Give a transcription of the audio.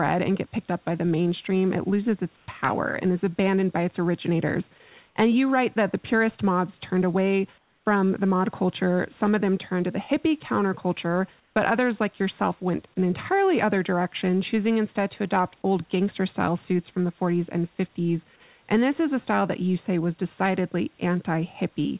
and get picked up by the mainstream, it loses its power and is abandoned by its originators. And you write that the purist mods turned away from the mod culture. Some of them turned to the hippie counterculture, but others, like yourself, went an entirely other direction, choosing instead to adopt old gangster style suits from the 40s and 50s. And this is a style that you say was decidedly anti hippie.